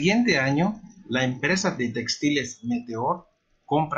siguiente año, la empresa de Textiles Meteor compra